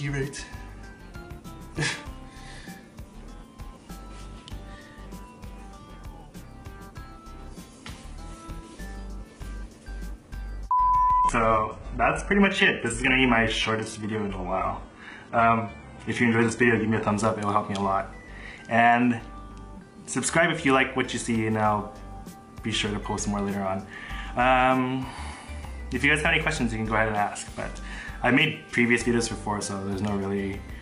right? So that's pretty much it. This is gonna be my shortest video in a while. Um, if you enjoyed this video, give me a thumbs up, it will help me a lot. And subscribe if you like what you see and I'll be sure to post more later on. Um, if you guys have any questions, you can go ahead and ask, but I made previous videos before, so there's no really